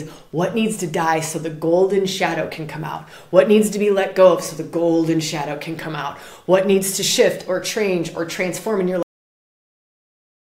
what needs to die so the golden shadow can come out? What needs to be let go of so the golden shadow can come out? What needs to shift or change or transform in your